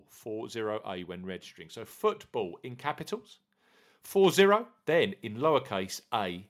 FOOTBALL40A when registering. So football in capitals, 40, then in lowercase a